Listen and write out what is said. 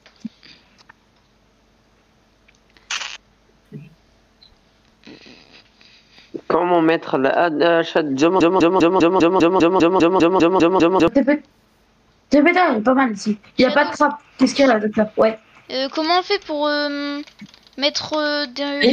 Comment mettre la... je demande TP... TP là, est pas mal ici. Il n'y a pas de trappe. Qu'est-ce qu'il y a là, docteur Ouais. Euh, comment on fait pour... Euh, Mettre Et